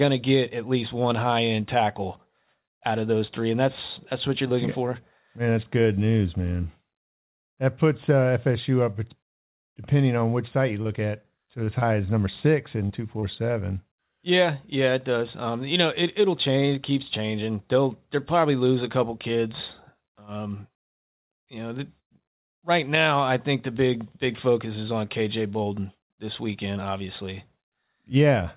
gonna get at least one high end tackle out of those three, and that's that's what you're looking for. Man, that's good news, man. That puts uh, FSU up, depending on which site you look at, to as high as number six in two four seven. Yeah, yeah, it does. Um, you know, it it'll change, it keeps changing. They'll they'll probably lose a couple kids. Um, you know, right now, I think the big big focus is on KJ Bolden this weekend, obviously. Yeah,